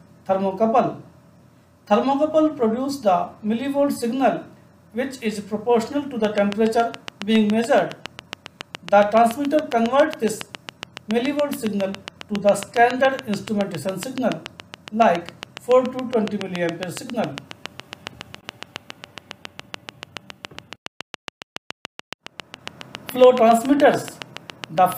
thermocouple. Thermocouple produces the millivolt signal which is proportional to the temperature being measured. The transmitter converts this millivolt signal to the standard instrumentation signal like 4 to 20 milliampere signal. Flow transmitters. The